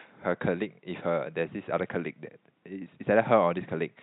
her colleague if her there's this other colleague that it's either her or this colleague